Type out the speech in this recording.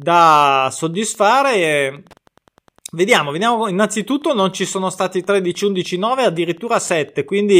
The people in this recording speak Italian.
da soddisfare e vediamo, vediamo. Innanzitutto non ci sono stati 13, 11, 9, addirittura 7, quindi